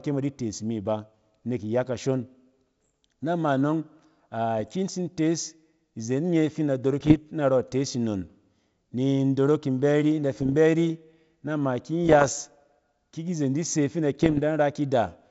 kyem ba di tees imi aba nek iya kashon. Na ma nↄng, ki in tsin tees, izen nye fi in da dorok yit narↄ itees inon, ni in dorok in bɛ ari, in da fi in bɛ ri, na ma fi in yas, ki kizen di se fi in da dan ra man da